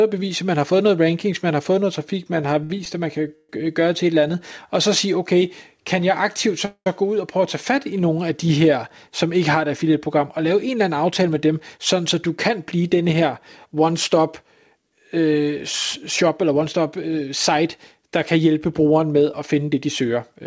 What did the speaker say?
at bevise, man har fået noget rankings, man har fået noget trafik, man har vist, at man kan gøre til et eller andet, og så sige, okay, kan jeg aktivt så gå ud og prøve at tage fat i nogle af de her, som ikke har et affiliate-program, og lave en eller anden aftale med dem, sådan så du kan blive denne her one-stop øh, shop, eller one-stop øh, site, der kan hjælpe brugeren med at finde det, de søger.